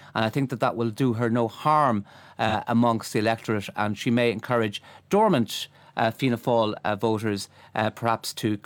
And I think that that will do her no harm uh, amongst the electorate. And she may encourage dormant uh, Fianna Fáil uh, voters uh, perhaps to